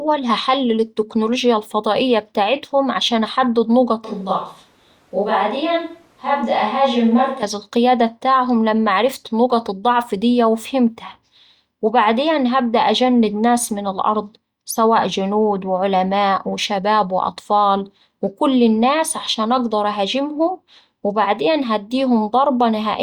هحلل التكنولوجيا الفضائية بتاعتهم عشان أحدد نقط الضعف، وبعدين هبدأ أهاجم مركز القيادة بتاعهم لما عرفت نقط الضعف ديه وفهمتها، وبعدين هبدأ أجند ناس من الأرض سواء جنود وعلماء وشباب وأطفال وكل الناس عشان أقدر أهاجمهم وبعدين هدديهم ضربة نهائية